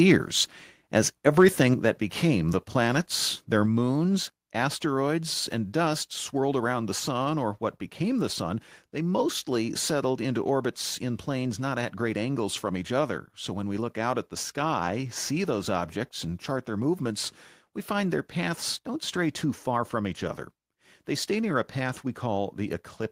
years, as everything that became the planets, their moons, Asteroids and dust swirled around the Sun, or what became the Sun. They mostly settled into orbits in planes not at great angles from each other. So when we look out at the sky, see those objects, and chart their movements, we find their paths don't stray too far from each other. They stay near a path we call the ecliptic.